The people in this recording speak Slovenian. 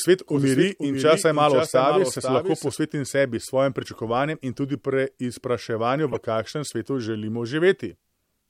Ko se svet umiri in čas vsaj malo ustavi, se lahko posvetimo sebi, svojim pričakovanjem in tudi preizpraševanju, v kakšnem svetu želimo živeti.